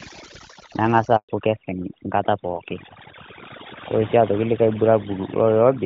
nengas aaku keiasing' nkata pooki. Koree sii aitoki aaku olikai bulabul loloirobi,